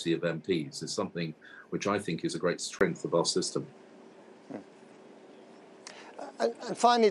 of MPs is something which I think is a great strength of our system. And, and, finally,